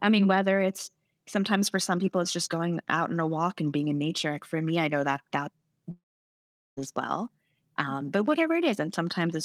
i mean whether it's sometimes for some people it's just going out on a walk and being in nature for me i know that that as well um, but whatever it is and sometimes it's